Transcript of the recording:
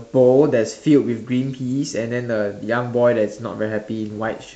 bowl that's filled with green peas and then a young boy that's not very happy in white shirt